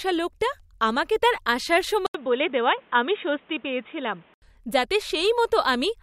আসা লোকটা আমাকে তার আসার সময় বলে দেওয়ায় আমি স্বস্তি পেয়েছিলাম, যাতে সেইমত আমি